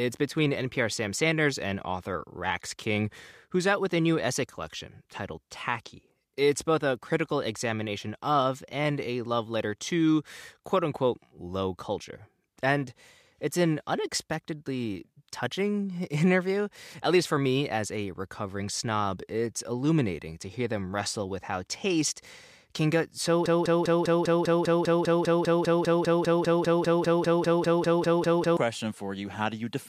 It's between NPR Sam Sanders and author Rax King, who's out with a new essay collection titled Tacky. It's both a critical examination of and a love letter to quote unquote low culture. And it's an unexpectedly touching interview. At least for me, as a recovering snob, it's illuminating to hear them wrestle with how taste can get so question for you How do you